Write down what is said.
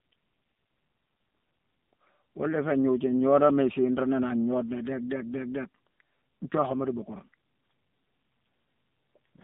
Wune i fé-gnojo-gnodooma isiinrani an gnode déck-déck-déck-déck: nthiuwama di bukeurma